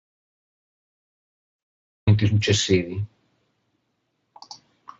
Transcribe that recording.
documenti successivi.